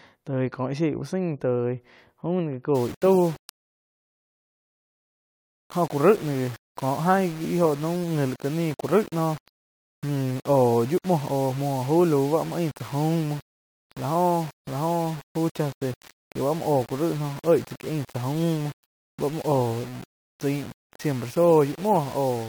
toi kó ih shieh uh sain toi uh no ga coi tau, jóh ku raig no wi có ain wi ih jóh naum nji la ka nih ku raig noh nji hóh yiu muoh hóh muo lau ain tsá jaum muo la óh jau cha tsá kie ba muo hóh ku raig oih tzai ke ain jaum muo báh muo óh chai siempre só yiu muoh hóh.